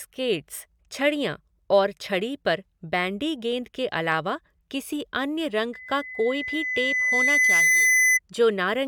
skates, छड़ियाँ और छड़ी पर बैंडी गेंद के अलावा किसी अन्य रंग का कोई भी टेप होना चाहिए, जो नारंगी